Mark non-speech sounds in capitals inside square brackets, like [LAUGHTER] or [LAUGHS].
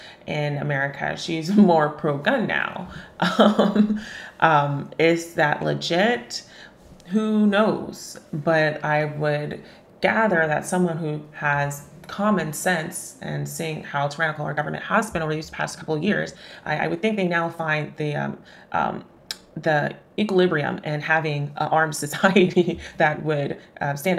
in America, she's [LAUGHS] more pro gun now. [LAUGHS] Um, um, is that legit? Who knows? But I would gather that someone who has common sense and seeing how tyrannical our government has been over these past couple of years, I, I would think they now find the um, um, the equilibrium and having an armed [LAUGHS] society that would um, stand